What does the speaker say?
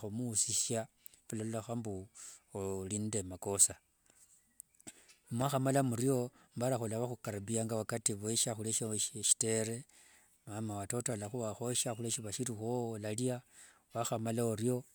humuusishya vilaloloha mbu ori nde makosa. Mwahamala muryo mbara hulava hukaribianga wakati vwa shyahuria shya shitere mama watoto alahuwaho shyahuria shiva shiruo walaria, hwahamala oryo,